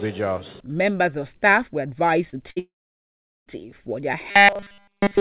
individuals. Members of staff were advised to take for their health. Beneficiaries